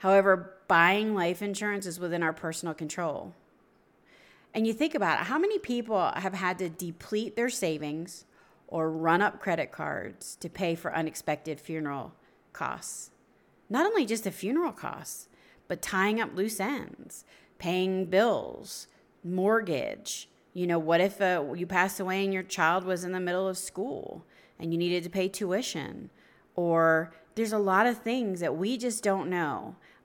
However, buying life insurance is within our personal control. And you think about it, how many people have had to deplete their savings or run up credit cards to pay for unexpected funeral costs? Not only just the funeral costs, but tying up loose ends, paying bills, mortgage. You know, what if uh, you pass away and your child was in the middle of school? and you needed to pay tuition or there's a lot of things that we just don't know.